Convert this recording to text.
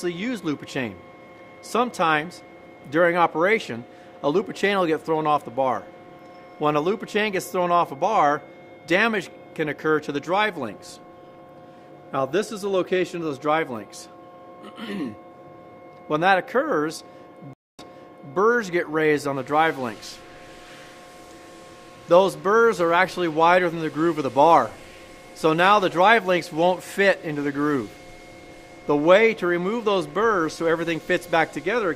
used looper chain. Sometimes during operation, a looper chain will get thrown off the bar. When a looper chain gets thrown off a bar, damage can occur to the drive links. Now this is the location of those drive links. when that occurs, burrs get raised on the drive links those burrs are actually wider than the groove of the bar. So now the drive links won't fit into the groove. The way to remove those burrs so everything fits back together